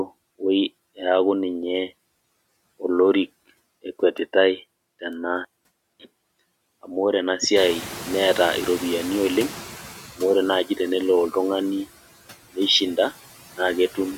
oi eeku ninye lorik ekuetitai enasiai. Amu ore enasiai neeta iropiyiani oleng, amu ore naji tenelo oltung'ani pishinda, na ketum